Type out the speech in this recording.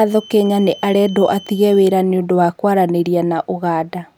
watho wa Kenya nĩarendwo atige wĩra nĩũndũ wa kwaranĩria na uganda